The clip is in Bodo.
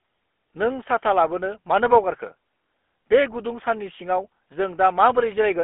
नों साथा लाबोनो मानो बावगारखो? बे गुदुं साननि सिङाव जों दा माबोरै जिरायगोन?